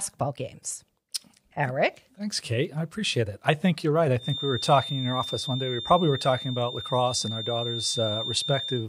basketball games. Eric. Thanks, Kate. I appreciate it. I think you're right. I think we were talking in your office one day. We probably were talking about lacrosse and our daughters' uh, respective